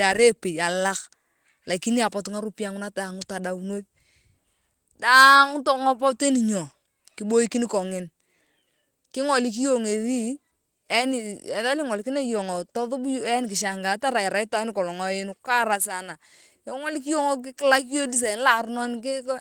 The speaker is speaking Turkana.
arai epei alalak lakini apotu ngaropiai daang todaunoth daand tongop teni nyo kiboikin kongin kingoliki iyong ngethi yaani etha loa ingolikinea iyong yaani tothub iyong kishangaa kotere arai itwaan nikolong einukara sana kingolik yong kikilak iyong e design loaronon